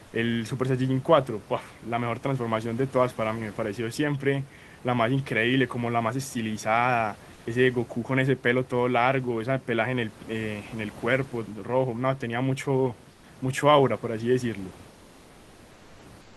el Super Saiyajin 4, ¡puf! la mejor transformación de todas para mí, me pareció siempre la más increíble, como la más estilizada. Ese Goku con ese pelo todo largo, ese pelaje en el, eh, en el cuerpo rojo, no, tenía mucho, mucho aura, por así decirlo.